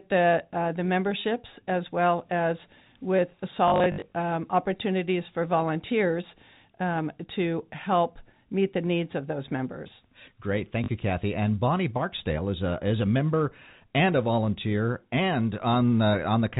the, uh, the memberships as well as with solid um, opportunities for volunteers um, to help meet the needs of those members. Great, thank you, Kathy. And Bonnie Barksdale is a is a member and a volunteer, and on the on the